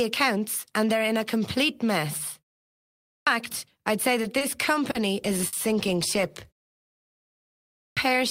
accounts and they're in a complete mess. fact, I'd say that this company is a sinking ship. pear